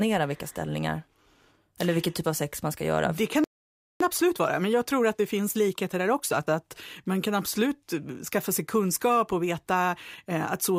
planera vilka ställningar? Eller vilken typ av sex man ska göra? Det kan det absolut vara, men jag tror att det finns likheter där också. Att, att man kan absolut skaffa sig kunskap och veta eh, att så